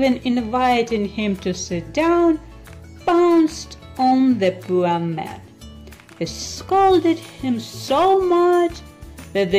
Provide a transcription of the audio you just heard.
even inviting him to sit down, pounced on the poor man. He scolded him so much that the